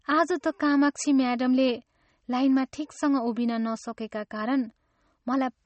आज त कामाक्षी म्याडमले लाइनमा ठिकसँग उभिन नसकेका कारण मलाई